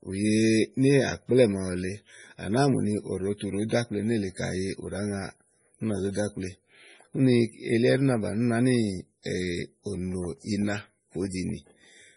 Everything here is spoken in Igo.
ùye náàkplɛ́ɛ màawu èle à náá mù ni òɖotu ɖòó do akple nélèe kayi ù ɖàá ŋa ú nà zó do ákple úni elí ɛɖí ú na bàni ú nàá nì è ònò ina po ɖìnì ù